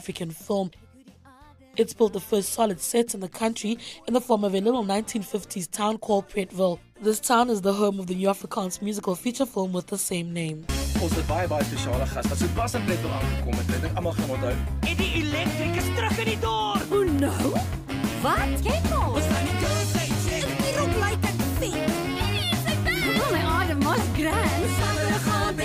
African film. It's built the first solid set in the country in the form of a little 1950s town called Pretville. This town is the home of the New Afrikaans musical feature film with the same name.